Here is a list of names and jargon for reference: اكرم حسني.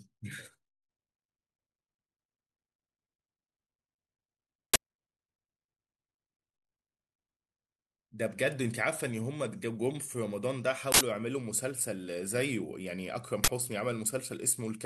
ده بجد انت عارفه ان هم جم في رمضان ده حاولوا يعملوا مسلسل زيه يعني اكرم حسني عمل مسلسل اسمه